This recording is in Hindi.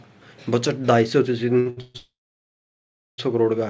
बजट ढाई सौ से तीन सौ करोड़ का